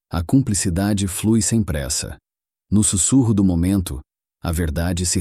a cumplicidade flui sem pressa. No sussurro do momento, a verdade se